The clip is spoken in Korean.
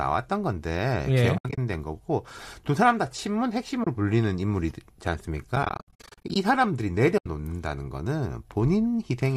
나왔던 건데 예. 재확인된 거고 두 사람 다 친문 핵심으로 불리는 인물이지 않습니까? 이 사람들이 내려놓는다는 거는 본인 희생의